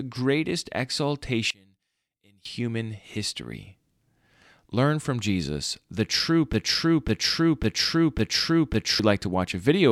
greatest exaltation in human history. Learn from Jesus the true you'd like to watch a video